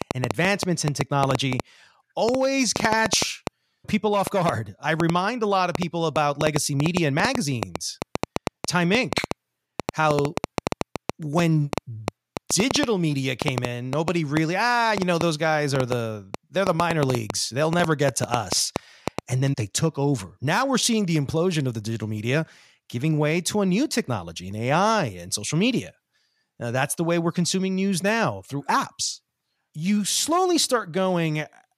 and advancements in technology always catch people off guard. I remind a lot of people about legacy media and magazines, Time Inc., how when digital media came in, nobody really, ah, you know, those guys are the, they're the minor leagues. They'll never get to us. And then they took over. Now we're seeing the implosion of the digital media giving way to a new technology in AI and social media. Now, that's the way we're consuming news now through apps. You slowly start going,